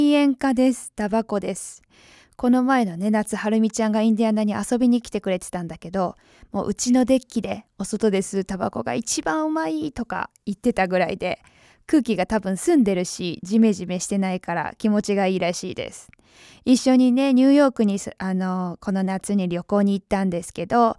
煙家ですタバコですこの前のね夏はるみちゃんがインディアナに遊びに来てくれてたんだけどもううちのデッキでお外で吸うタバコが一番うまいとか言ってたぐらいで空気が多分澄んでるしジメジメしてないから気持ちがいいらしいです一緒にねニューヨークにあのこの夏に旅行に行ったんですけど